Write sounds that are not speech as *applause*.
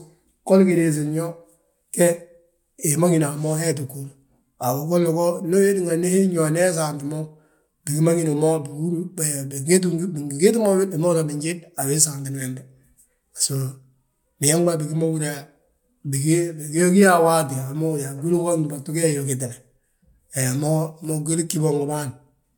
goli gi diisin yo, ge, hi ma gína a mo hee tti ghúr. Waabo golla go ndi wéetinga ndi hiin yo, ndi he saanti mo, bingíma gédi mo, bingiti mo wil, hi ma húrin yaa bijédi a wili saanti wembe. Basgo biñaŋ ma bigi ma húrin yaa, bige gí yo a waati a wima *unintelligible* a gilli go gdúba tu gee yyo gitile. He mo gwili gí bo ngi mo,